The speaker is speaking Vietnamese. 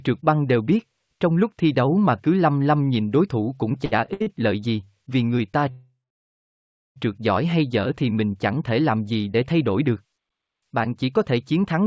trượt băng đều biết, trong lúc thi đấu mà cứ lăm lăm nhìn đối thủ cũng chả ích lợi gì, vì người ta trượt giỏi hay dở thì mình chẳng thể làm gì để thay đổi được bạn chỉ có thể chiến thắng